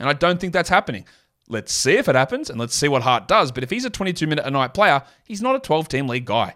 And I don't think that's happening. Let's see if it happens and let's see what Hart does. But if he's a 22 minute a night player, he's not a 12 team league guy.